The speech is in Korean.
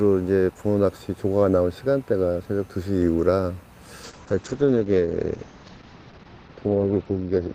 주로 이제 붕어 낚시 조과가 나온 시간대가 새벽 2시 이후라 초저녁에 공원을 그 보기가